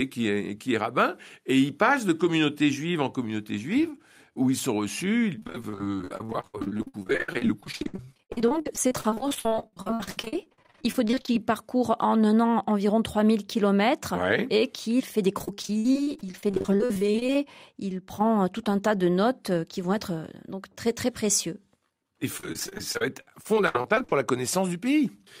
qui est, qui est rabbin et il passe de communauté juive en communauté juive où ils sont reçus, ils peuvent euh, avoir le couvert et le coucher. Et donc, ses travaux sont remarqués. Il faut dire qu'il parcourt en un an environ 3000 kilomètres et qu'il fait des croquis, il fait des relevés, il prend euh, tout un tas de notes euh, qui vont être donc très très précieux. Et ça va être fondamental pour la connaissance du pays.